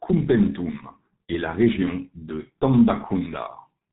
Koumpentoum et la région de Tambacounda.